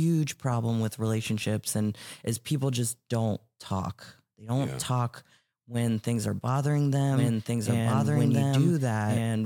huge problem with relationships and is people just don't talk. They don't yeah. talk when things are bothering them. And when you do that,